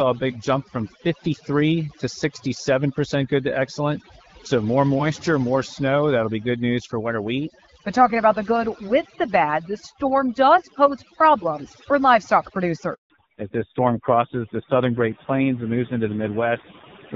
saw a big jump from 53 to 67% good to excellent. So more moisture, more snow, that'll be good news for winter wheat. But talking about the good with the bad, the storm does pose problems for livestock producers. As this storm crosses the southern Great Plains and moves into the Midwest, we're